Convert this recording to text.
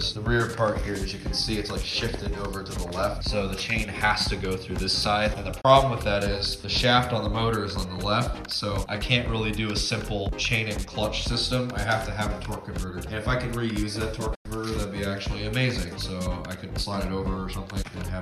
the rear part here, as you can see, it's like shifted over to the left. So the chain has to go through this side. And the problem with that is the shaft on the motor is on the left. So I can't really do a simple chain and clutch system. I have to have a torque converter. And if I could reuse that torque converter, that'd be actually amazing. So I could slide it over or something and have